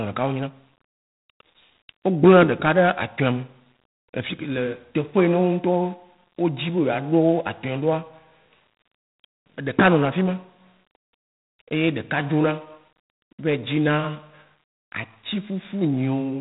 ɖeka wo nyina. O gblena ɖeka ɖe atɔ̃a me le fi le teƒe yi ne wò n'tɔwo wo dzi be ya ɖo atɔ̃e ɖoa, ɖeka nɔna fima eye ɖeka dzona va yi dzina: atsi ƒuƒu enyio,